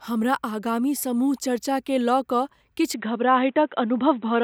हमरा आगामी समूह चर्चाकेँ लऽ कऽ किछु घबराहटिक अनुभव भऽ